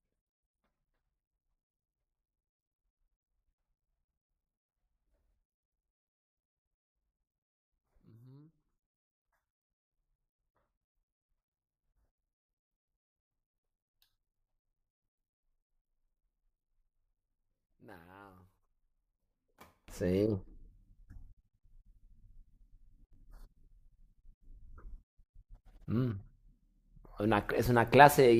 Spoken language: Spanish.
Ujú. Nah, sí. Mm. Una- es una clase de